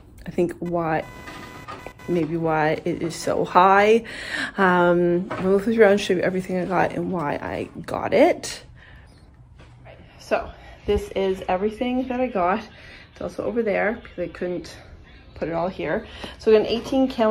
I think, why maybe why it is so high. Um, I'm gonna flip around, show you everything I got and why I got it. so this is everything that I got. It's also over there because I couldn't put it all here. So got an 18 count